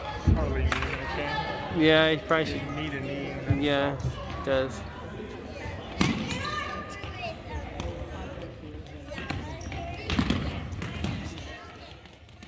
Yeah, he probably should. Need a knee. Yeah, it does.